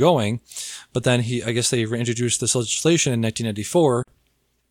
going. But then he I guess they reintroduced this legislation in 1994